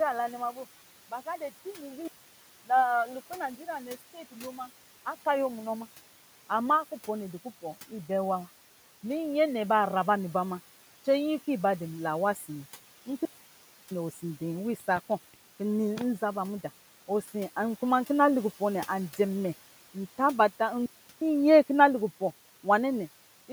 la nɛ mamu, ba kɔ̄ adi tingigili lukpɛ nigeria nɛ state lo ma a kayo munɔ ma, ama kupɔ̄ɔ̄ nɛ adi kupɔɔ ibɛɛ wa minyɛ nɛ ba ra ba ni ba ma cɛyi ki badi la wa si nɛ nki kupɔ̄ɔ̄ osi di wisa kɔ̄ kini nzaba midā kuma nkin nnali kukpɔɔ nɛ ā jɛ mɛ kin tabata ndɔ nyee kina likupɔ̄ɔ̄ wanene